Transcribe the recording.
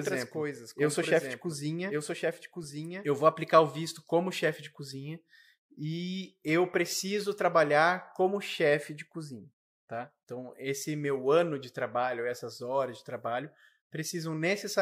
coisas, como por exemplo, eu sou chefe de cozinha, eu vou aplicar o visto como chefe de cozinha e eu preciso trabalhar como chefe de cozinha, tá? Então, esse meu ano de trabalho, essas horas de trabalho, precisam necessariamente